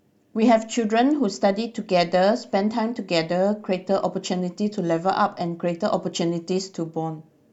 we have children who study together spent time together greater opportunity to level up and greater opportunities to bond